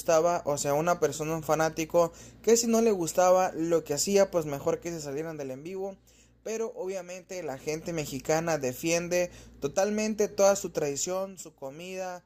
gustaba, o sea, una persona, un fanático, que si no le gustaba lo que hacía, pues mejor que se salieran del en vivo pero obviamente la gente mexicana defiende totalmente toda su tradición, su comida,